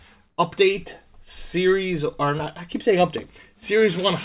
update series, or not, I keep saying update, series one